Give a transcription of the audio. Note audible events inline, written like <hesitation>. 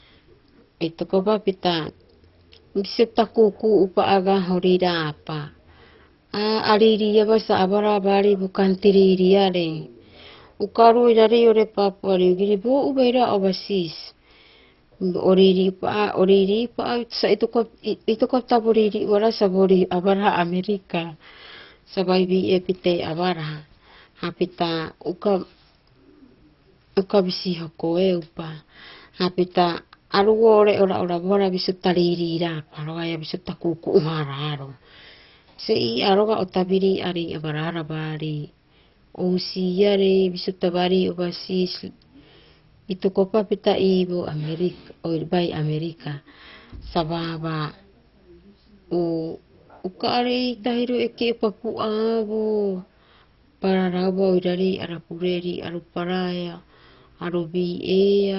Itokopapita bisio pita kuukuu'upa agaa horiiraapa, aa a riiriiabaa sa abaraha baarii bo kantriiriarei. Uka oru oiraarei oo'ore Paapua Niu Ginii, boo'ubai roga'a obasiisi, o riirii'upa agaa <hesitation> itokopapita bo riirii'ua roga'a sa boorii abaraha Abirikaa, sa bai bii'eepitee abaraha. Hapita uka, ukabisi hokoeupa, hapita aru boo'ore ora'orabohara bisio pita riiriiraapa, haia bisio pita kuuku'u- haaraaroo. Bisio ii'aa rogaa o tabirii aarei abaraahara baarii o husiiarei, bisio pita baarii obasiisi. Itokopapita iiboo Aberikaa bai Aberikaa, sa baabaa uu, uka are'ei tahiri eke'upa pu'aaboo, pararaauba oiraarei arapureeri. Aru paraea, aru bi'eeaa